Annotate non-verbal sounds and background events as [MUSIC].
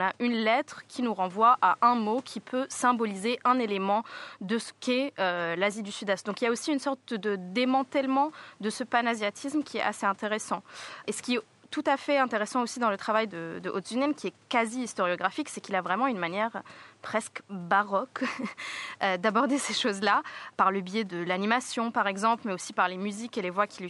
a une lettre qui nous renvoie à un mot qui peut symboliser un élément de ce qu'est euh, l'Asie du Sud-Est. Donc il y a aussi une sorte de démantèlement de ce panasiatisme qui est assez intéressant. Et ce qui tout à fait intéressant aussi dans le travail de, de qui est quasi historiographique, c'est qu'il a vraiment une manière presque baroque [LAUGHS] euh, d'aborder ces choses-là, par le biais de l'animation, par exemple, mais aussi par les musiques et les voix qu'il